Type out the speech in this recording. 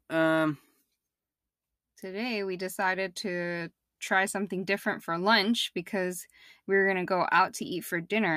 um, today we decided to try something different for lunch because we were gonna go out to eat for dinner,